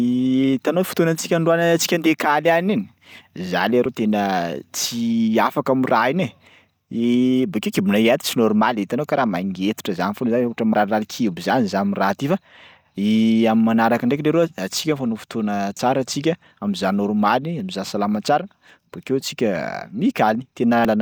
hitanao i fotoanantsika androany antsika andeha hikaly any iny, za leroa tena tsy afaka am'raha iny e, bakeo kibonahy ato tsy normaly hitanao karaha mangetotra zany foana za ohatry ny mararirary kibo zany za am'raha ty fa am'manaraka ndraiky leroa antsika mifanao fotoana tsara antsika am'za normaly am'za salama tsara bakeo tsika mikaly, tena ialana